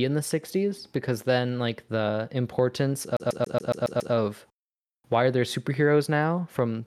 in the 60s because then, like, the importance of why are there superheroes now from